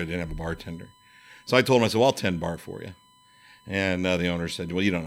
they didn't have a bartender so i told them i said well i'll 10 bar for you and uh, the owner said well you don't